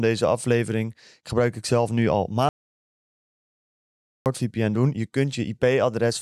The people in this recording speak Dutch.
deze aflevering. gebruik ik zelf nu al maanden. NordVPN doen? Je kunt je IP-adres